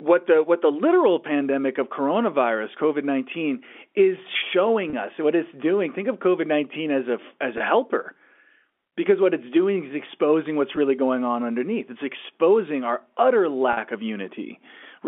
What the what the literal pandemic of coronavirus COVID nineteen is showing us, what it's doing. Think of COVID nineteen as a as a helper, because what it's doing is exposing what's really going on underneath. It's exposing our utter lack of unity